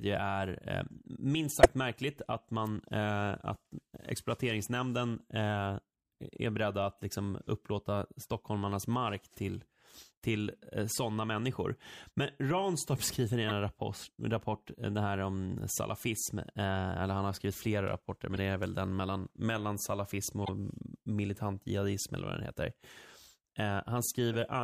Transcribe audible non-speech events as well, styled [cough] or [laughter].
ju är eh, minst sagt märkligt att, man, eh, att exploateringsnämnden eh, är beredda att liksom upplåta stockholmarnas mark till, till eh, sådana människor. Men Ranstorp [laughs] skriver i en rapport, rapport eh, det här om salafism, eh, eller han har skrivit flera rapporter, men det är väl den mellan, mellan salafism och militant jihadism, eller vad den heter. Eh, han skriver